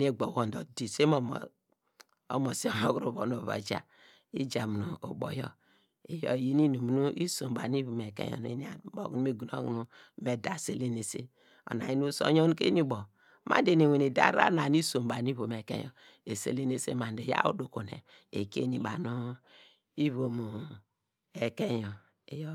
nu igbo, wor dor omosi ovon wor ova mo ja, ija mu nu ubo yor, iyor iyin inum nu isom banu ivom ekein nu eni abo me gunu okunu eni me da slenese onu- oyan oso oyon ke eni ubo ma dor eni ewane da ahrar na isom banu ivom ekein yor eselenese ma dor iyaw udukune ikie eni banu ivom ekein yor,